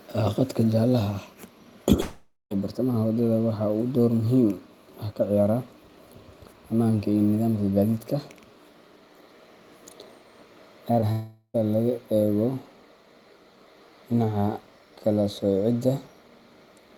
Khadka jaalaha ah bartamaha waddada waxa uu door muhiim ah ka ciyaaraa ammaanka iyo nidaamka gaadiidka, gaar ahaan laga eego dhinaca kala soocidda